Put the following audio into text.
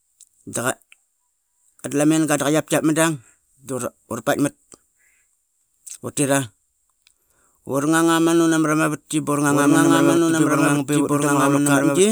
amenga dqa yiaptkiap ama dang dura patimat. Utira ur ngang amanu namara ma vatki do rngang amanu namara mavatki. Biu ura angang biu u dan dama kavalka apngi